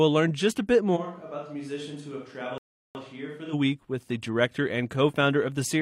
we'll learn just a bit more about the musicians who have traveled here for the week with the director and co founder of the